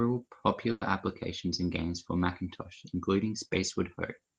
several popular applications and games for Macintosh, including Spaceward Ho!